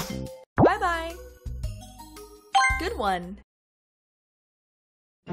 Bye-bye. Good one.